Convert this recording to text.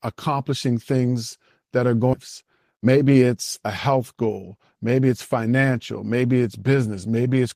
accomplishing things that are going lives. Maybe it's a health goal. Maybe it's financial. Maybe it's business. Maybe it's